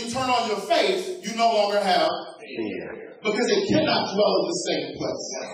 you turn on your faith, you no longer have fear. Because they cannot dwell in the same place.